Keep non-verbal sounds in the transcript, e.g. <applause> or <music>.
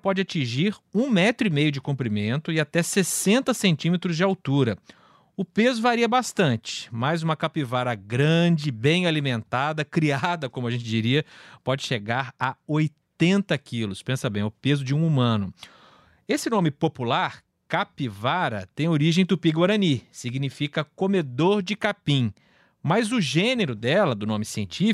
pode atingir um metro e meio de comprimento e até 60 centímetros de altura. O peso varia bastante, mas uma capivara grande, bem alimentada, <laughs> criada, como a gente diria, pode chegar a 80 quilos. Pensa bem, é o peso de um humano. Esse nome popular, capivara tem origem tupi-guarani, significa comedor de capim. Mas o gênero dela, do nome científico,